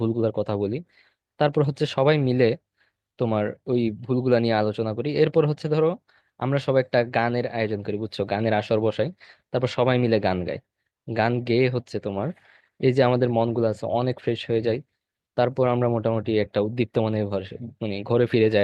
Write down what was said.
ভুলগুলোর কথা বলি তারপর হচ্ছে সবাই মিলে তোমার ওই ভুলগুলা নিয়ে আলোচনা করি এরপর হচ্ছে ধরো আমরা সবাই একটা গানের আয়োজন করি বুঝছো গানের আসর বসাই তারপর সবাই মিলে গান গাই গান গেয়ে হচ্ছে তোমার এই যে আমাদের মনগুলো আছে অনেক ফ্রেশ হয়ে যায় তারপর আমরা মোটামুটি একটা উদ্দীপ্তমানের ঘরে মানে ঘরে ফিরে যাই